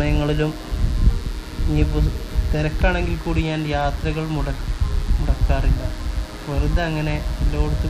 സമയങ്ങളിലും ഇനിയിപ്പോൾ തിരക്കാണെങ്കിൽ കൂടി ഞാൻ യാത്രകൾ മുടക്ക മുടക്കാറില്ല വെറുതെ അങ്ങനെ എല്ലായിടത്തും